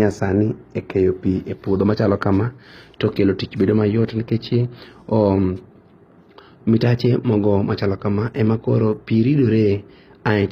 manyasani e keyo pii e puodho machalo kama tokendo tich bedo mayot nikech mitache machalo kama ema koro pii ridre ae